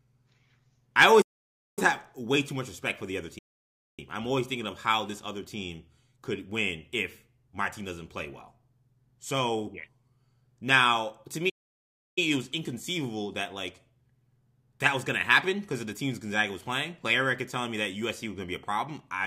I always have way too much respect for the other team. I'm always thinking of how this other team could win if my team doesn't play well. So yeah. now, to me, it was inconceivable that like that was gonna happen because of the teams Gonzaga was playing. Like Eric kept telling me that USC was gonna be a problem. I